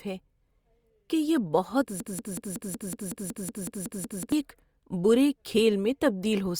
ہے کہ یہ بہت ایک برے کھیل میں تبدیل ہو